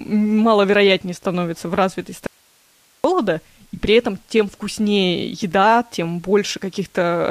маловероятнее становится в развитой стране голода, и при этом тем вкуснее еда, тем больше каких-то